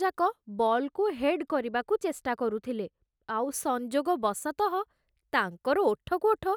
ବଲ୍‌କୁ ହେଡ୍ କରିବାକୁ ଚେଷ୍ଟା କରୁଥିଲେ, ଆଉ ସଂଯୋଗ ବଶତଃ ତାଙ୍କର ଓଠକୁ ଓଠ